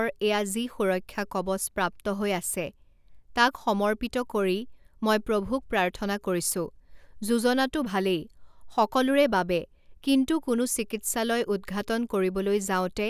এয়া যি সুৰক্ষা কৱচ প্ৰাপ্ত হৈ আছে, তাক সমৰ্পিত কৰি মই প্ৰভুক প্ৰাৰ্থনা কৰিছোঁ, যোজনাতো ভালেই, সকলোৰে বাবে, কিন্তু কোনো চিকিৎসালয় উদঘাটন কৰিবলৈ যাওঁতে